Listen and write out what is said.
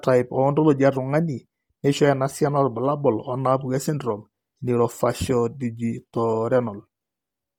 ontology etung'ani neishooyo enasiana oorbulabul onaapuku esindirom eNeurofaciodigitorenal.